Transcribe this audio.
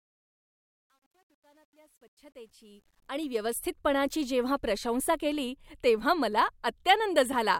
ग्राहकाने आमच्या दुकानातल्या स्वच्छतेची आणि व्यवस्थितपणाची जेव्हा प्रशंसा केली तेव्हा मला अत्यानंद झाला.